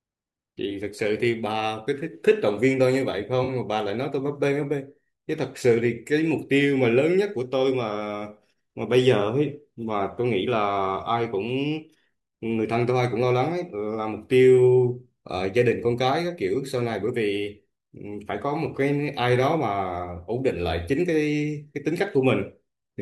thì thật sự thì bà cứ thích, thích động viên tôi như vậy không mà bà lại nói tôi bấp bênh bấp bênh chứ thật sự thì cái mục tiêu mà lớn nhất của tôi mà mà bây giờ ấy mà tôi nghĩ là ai cũng người thân tôi cũng lo lắng ấy, là mục tiêu ờ, gia đình con cái các kiểu sau này bởi vì ừ, phải có một cái ai đó mà ổn định lại chính cái cái tính cách của mình